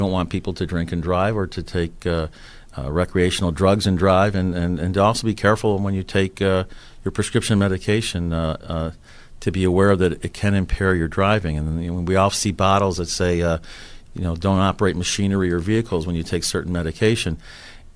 don't want people to drink and drive or to take uh, uh, recreational drugs and drive, and, and, and also be careful when you take uh, your prescription medication. Uh, uh, to be aware that it can impair your driving. And you know, we all see bottles that say, uh, you know, don't operate machinery or vehicles when you take certain medication.